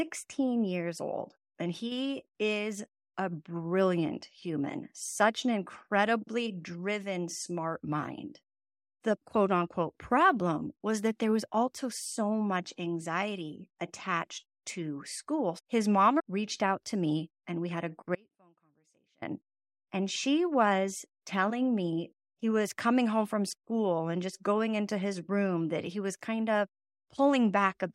16 years old and he is a brilliant human, such an incredibly driven, smart mind. The quote unquote problem was that there was also so much anxiety attached to school. His mom reached out to me and we had a great And she was telling me he was coming home from school and just going into his room, that he was kind of pulling back a